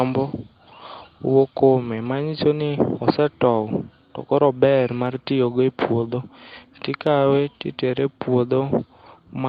wuok kuome manyisoni osetou to koro ober mar tiyogo e puodho tikawe titere e puodho ma